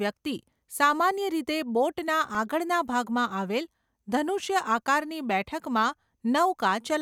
વ્યક્તિ સામાન્ય રીતે બોટના આગળના ભાગમાં આવેલ ધનુષ્ય આકારની બેઠકમાં નૌકા